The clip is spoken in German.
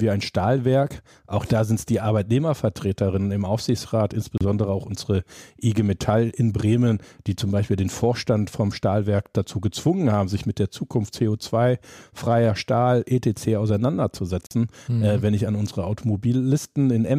wir ein ein Stahlwerk. Auch da sind es die Arbeitnehmervertreterinnen im Aufsichtsrat, insbesondere auch unsere IG Metall in Bremen, die zum Beispiel den Vorstand vom Stahlwerk dazu gezwungen haben, sich mit der Zukunft CO2-freier Stahl etc. auseinanderzusetzen. Mhm. Äh, wenn ich an unsere Automobilisten in